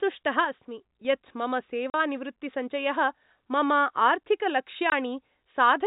अस्मि यत् मम सेवानिवृत्तिसञ्चयः मम आर्थिकलक्ष्याणि